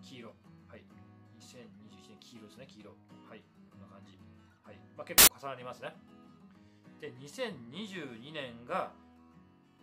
黄色はい2021年黄色ですね黄色はいこんな感じはい、まあ、結構重なりますねで2022年が